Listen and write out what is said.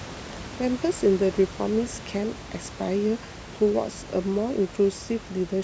members in the reformist camp aspire towards a more inclusive leadership